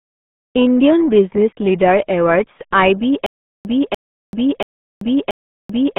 Indian business leader awards I B